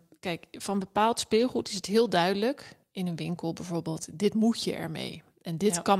kijk, van bepaald speelgoed is het heel duidelijk in een winkel bijvoorbeeld: dit moet je ermee. En dit kan